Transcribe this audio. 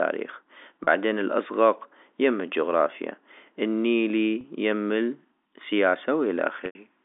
التاريخ ، بعدين الازغق يم الجغرافية النيلي يم السياسة ، والى اخره